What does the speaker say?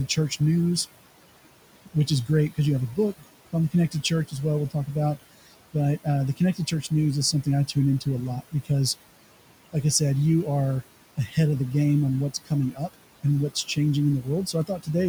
Church News, yeah. which is great because you have a book called The Connected Church as well, we'll talk about. But uh, the Connected Church News is something I tune into a lot because, like I said, you are ahead of the game on what's coming up and what's changing in the world. So I thought today,